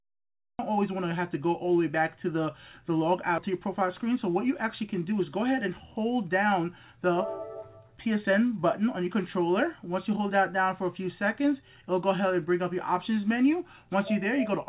don't always want to have to go all the way back to the, the log out to your profile screen. So what you actually can do is go ahead and hold down the PSN button on your controller. Once you hold that down for a few seconds, it'll go ahead and bring up your options menu. Once you're there, you go to